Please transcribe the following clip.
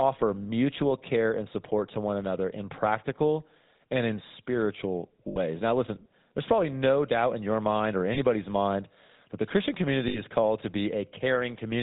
offer mutual care and support to one another in practical and in spiritual ways. Now, listen, there's probably no doubt in your mind or anybody's mind that the Christian community is called to be a caring community.